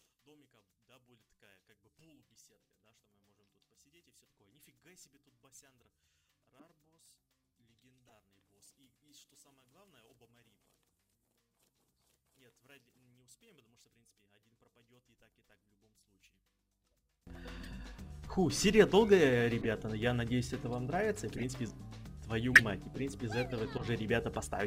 домика, да, будет такая, как бы, полубеседка, да, что мы можем тут посидеть и все такое. Нифига себе тут Басяндр. Рарбос, легендарный босс. И, и что самое главное, оба Марипа. Нет, вряд ли не успеем, потому что, в принципе, один пропадет и так, и так в любом случае. Ху, серия долгая, ребята. Я надеюсь, это вам нравится. И, в принципе, твою мать. И, в принципе, из этого тоже, ребята, поставите